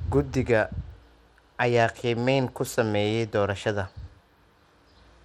Guddiga ayaa qiimeyn ku sameeyay doorashada.